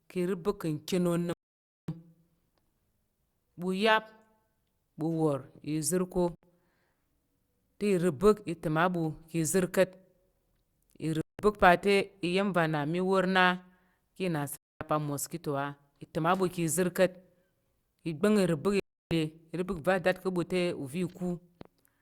ki re bek ka ken onəm ɓu yap bu wor izəng ko te iri bak a təm a ɓu ka̱ zər kat iri bak pate iya̱m va na mi wornaki nasera pa mosquito i tim abuki zir kat i bang iri vikile iribek ve adat kabute uza̱ ku